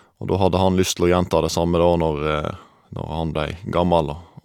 Og da hadde han lyst til å gjenta det samme, da, når når han blei gammel og